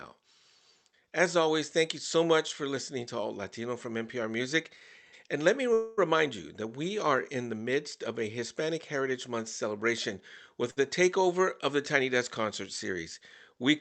now. As always, thank you so much for listening to Alt Latino from NPR Music. And let me remind you that we are in the midst of a Hispanic Heritage Month celebration with a takeover of the Tiny Desk concert series. We